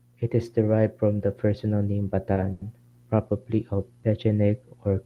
It is derived from the personal name Batan, probably of Pecheneg or